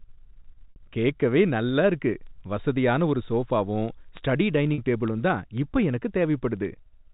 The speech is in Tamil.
கேக்கவே நல்லா இருக்கு! வசதியான ஒரு சோபாவும் ஸ்டடி டைனிங் டேபிளும் தான் இப்போ எனக்கு தேவைப்படுது.